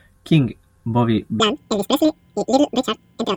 King, Bobby Bland, Elvis Presley y Little Richard, entre